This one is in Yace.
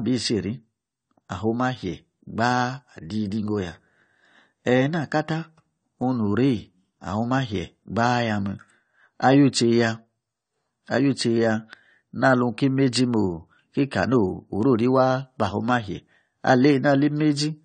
biii siri aho ma hie gbaa adii ningo yaa. Eyi na kata owu no reiyi ayom ashie gba ya me. Awutchei ya awu tcheiya ha lung ki meizi noo kanoo orori waa ba hom asie a lei na ali imeizi